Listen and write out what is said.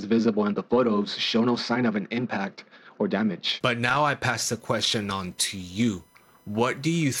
visible in the photos show no sign of an impact or damage. But now I pass the question on to you. What do you